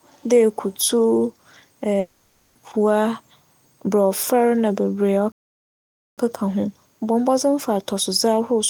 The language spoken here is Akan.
dɛ ekutu, mpuwa, borͻfɛr na beberee a ͻkeka ho. Bͻ mbͻdzen fa atͻsodze ahorow